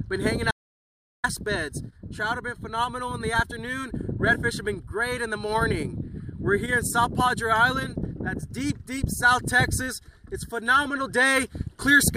Been hanging grass beds. Trout have been phenomenal in the afternoon. Redfish have been great in the morning. We're here in South Padre Island. That's deep, deep South Texas. It's phenomenal day, clear